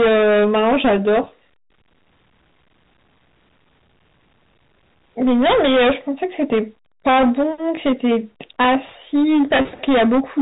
euh, maintenant, j'adore. Mais non, mais euh, je pensais que c'était pas bon, que c'était acide, parce qu'il y a beaucoup